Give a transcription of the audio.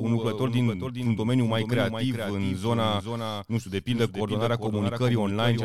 uh, un lucrător dintr-un domeniu mai creativ, în zona nu știu, de pildă coordonarea comunicării